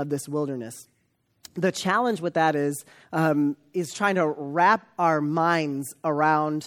of this wilderness the challenge with that is um, is trying to wrap our minds around